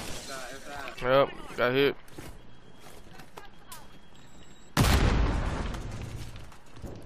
out hit.